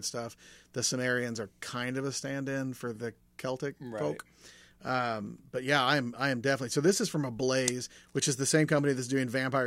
stuff, the Cimmerians are kind of a stand-in for the Celtic right. folk. Um, but yeah, I am I am definitely so. This is from Ablaze, which is the same company that's doing Vampire